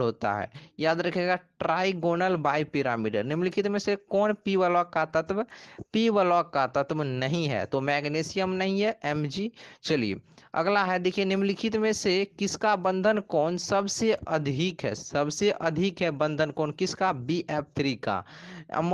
होता है याद रखिएगा ट्राइगोनल बाई पिरामिडल निम्नलिखित में से कौन पी वलॉक का तत्व पी वलॉक का तत्व नहीं है तो मैग्नीशियम नहीं है एम चलिए अगला है देखिए निम्नलिखित में से किसका बंधन कौन सबसे अधिक है सबसे अधिक है बंधन कौन किसका बी का